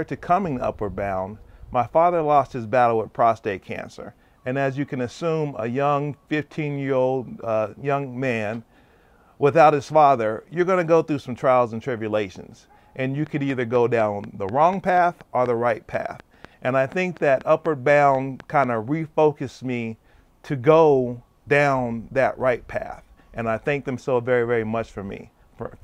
to coming to Upward Bound, my father lost his battle with prostate cancer. And as you can assume, a young 15 year old uh, young man without his father, you're going to go through some trials and tribulations. And you could either go down the wrong path or the right path. And I think that upward bound kind of refocused me to go down that right path. And I thank them so very, very much for me, for,